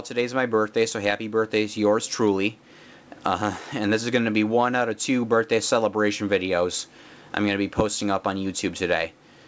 today's my birthday, so happy birthday to yours truly. Uh, and this is going to be one out of two birthday celebration videos I'm going to be posting up on YouTube today.